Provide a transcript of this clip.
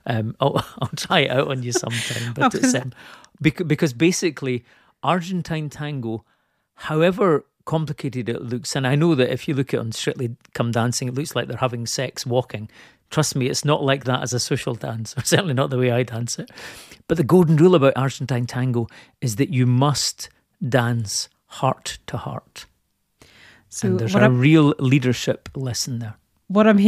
Um, I'll, I'll try it out on you sometime. But it's um, because basically Argentine tango, however complicated it looks, and I know that if you look at on Strictly Come Dancing, it looks like they're having sex walking. Trust me, it's not like that as a social dance, or certainly not the way I dance it. But the golden rule about Argentine tango is that you must dance heart to heart. So and there's a real leadership lesson there what I'm